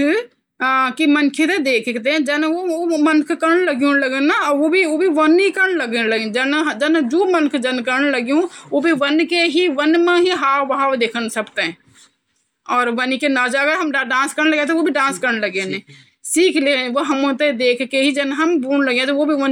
पंख ज़रूर